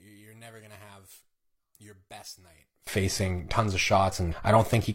You're never going to have your best night facing tons of shots and I don't think he